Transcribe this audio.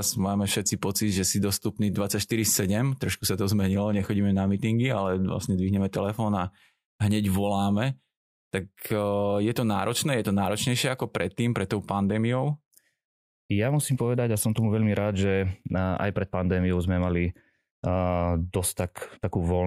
máme všetci pocit, že si dostupný 24-7, trošku sa to zmenilo, nechodíme na meetingy, ale vlastne dvihneme telefón a hneď voláme tak e, je to náročné, je to náročnejšie ako predtým, pred tou pandémiou? Ja musím povedať, a som tomu veľmi rád, že e, aj pred pandémiou sme mali e, dosť tak, takú